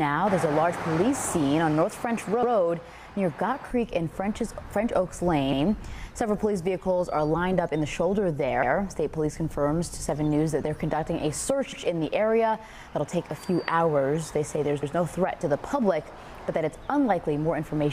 now, there's a large police scene on North French Road near Gott Creek and French's, French Oaks Lane. Several police vehicles are lined up in the shoulder there. State police confirms to 7 News that they're conducting a search in the area that'll take a few hours. They say there's no threat to the public, but that it's unlikely more information